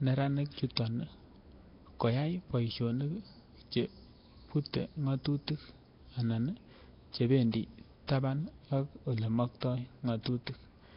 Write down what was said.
neranik koyai boisionik Che Bute ngatutik Che bendi taban en ngatutik